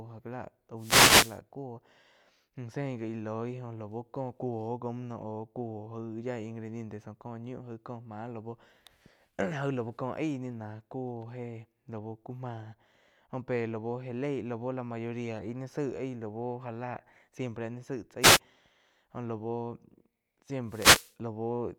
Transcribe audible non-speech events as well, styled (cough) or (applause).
cúo já láh úh ñih já la kúh zein gi íh loi jóh lau có cúo jaum noh aú cúo yaí ingrediente óh kó má ñiu kó máh lau (noise) jaí lau có aig ní náh cúo éh lau ku máh jó pé laú já léih lau lá mayoría íh ni zaig aí la úh já siempre nih zaig tsá aig jó lau siempre laú